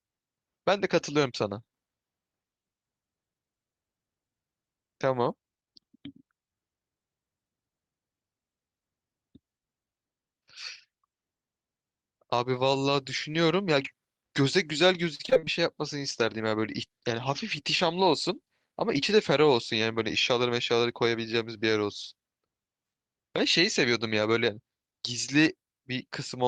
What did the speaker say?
Ben de katılıyorum sana. Tamam. Abi vallahi düşünüyorum ya göze güzel gözüken bir şey yapmasını isterdim ya böyle iht- yani hafif ihtişamlı olsun ama içi de ferah olsun yani böyle eşyaları meşyaları koyabileceğimiz bir yer olsun. Ben şeyi seviyordum ya böyle gizli bir kısım